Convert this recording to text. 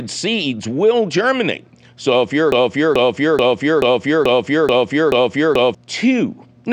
seeds will germinate. So if you're a Two,